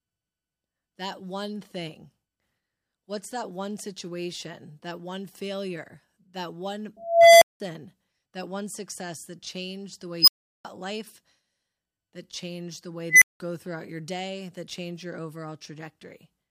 that one thing? What's that one situation, that one failure, that one person, that one success that changed the way about life, that changed the way go throughout your day, that changed your overall trajectory?